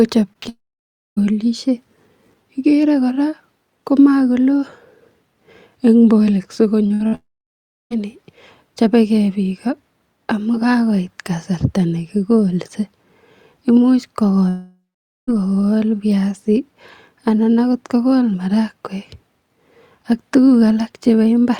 sikochopkee kolishet, kikere kora komokoloo eng' bolik sikonyo nii chobeke biik amun kakoit kasarta nekikolse, imuch kokol imuch kokol biasi anan okot kokol marakwek ak tukuk alak chebo imbar.